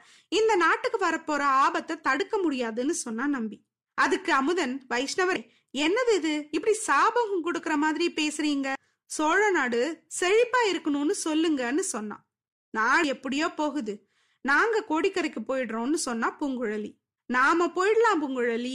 இந்த நாட்டுக்கு வரப்போற ஆபத்தை தடுக்க முடியாதுன்னு சொன்னா நம்பி அதுக்கு அமுதன் வைஷ்ணவரே என்னது இது இப்படி சாபகம் கொடுக்கற மாதிரி பேசுறீங்க சோழ நாடு செழிப்பா இருக்கணும்னு சொல்லுங்கன்னு சொன்னான் நாடு எப்படியோ போகுது நாங்க கோடிக்கரைக்கு போயிடுறோம்னு சொன்னா பூங்குழலி நாம போயிடலாம் பூங்குழலி